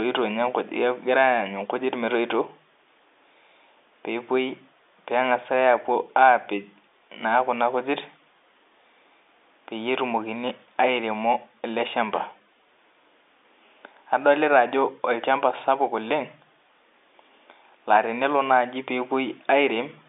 etoito nye, kegirai aanyu nkujit metoito peepuo pengasa apuo apej kuna kujit petumokini aterem eleshamba adolta ajo olchamba sapuk oleng na tenelo nai nepuoi arem